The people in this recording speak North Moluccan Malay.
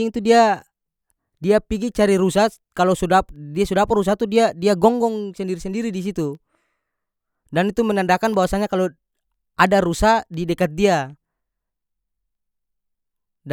tu dia- dia pigi cari rusa kalo so dap dia so dapa rusa tu dia- dia gonggong sendiri-sendiri di situ dan itu menandakan bahwasanya kalod ada rusa di dekat dia